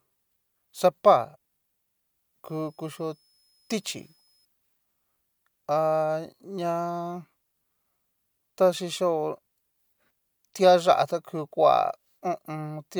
sapa ku kucio tichí aña ta xhichao tiayá ta ku kua ho o on. ti